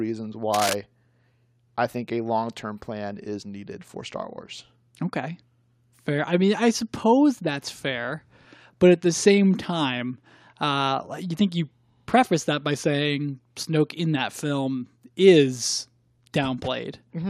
reasons why I think a long term plan is needed for Star Wars. Okay. Fair. I mean, I suppose that's fair. But at the same time, uh, you think you preface that by saying Snoke in that film is downplayed mm-hmm.